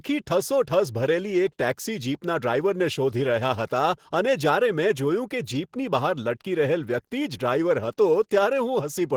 આખી ઠસોઠસ ભરેલી એક ટેક્સી જીપનાં ડ્રાઈવરને શોધી રહ્યા હતા અને જયારે મેં જોયું કે જીપની બહાર લટકી રહેલ વ્યક્તિ જ ડ્રાઈવર હતો, ત્યારે હું હસી